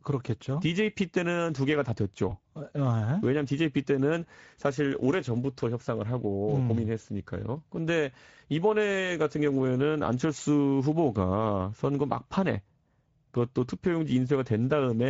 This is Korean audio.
그렇겠죠. DJP 때는 두 개가 다 됐죠. 어, 어 예. 왜냐하면 DJP 때는 사실 오래 전부터 협상을 하고 음. 고민했으니까요. 근데 이번에 같은 경우에는 안철수 후보가 선거 막판에 그것도 투표용지 인쇄가 된 다음에